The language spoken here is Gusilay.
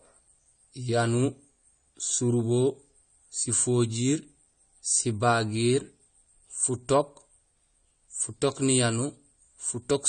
yanuur, surubo, sifojiir, sibagiir, futook, futook niyanuur, futook